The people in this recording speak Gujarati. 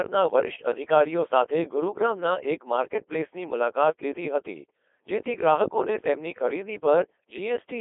વરિષ્ઠ અધિકારીઓ સાથે ગુરુગ્રામના એક માર્કેટપ્લેસની મુલાકાત લીધી હતી, જેથી ગ્રાહકોને તેમની ખરીદી પર જીએસટી